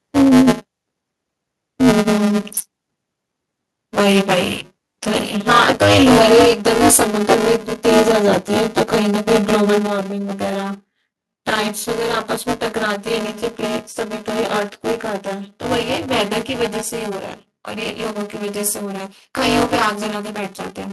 हम्म, हम्म, वही वही तो ये- हाँ तो ये लहरें एकदम से समुद्र में इतनी तेज आ जाती है तो कहीं ना कहीं ग्लोबल वार्मिंग वगैरह टाइड्स वगैरह आपस में टकराती है नीचे प्लेट्स तभी तो ये अर्थक्वेक आता है तो वही ये वेदर की वजह से ही हो रहा है और ये लोगों की वजह से हो रहा है कईयों पे आग जला के बैठ जाते हैं